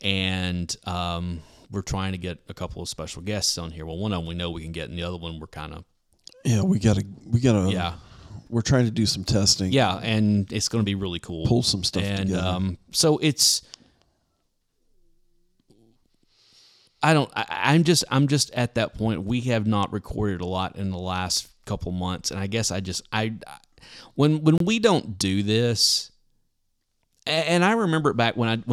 and um, we're trying to get a couple of special guests on here. Well, one of them we know we can get, and the other one we're kind of yeah, we gotta we gotta yeah. We're trying to do some testing. Yeah, and it's going to be really cool. Pull some stuff and, together. Um, so it's, I don't. I, am just. I'm just at that point. We have not recorded a lot in the last couple months, and I guess I just I, when when we don't do this, and I remember it back when I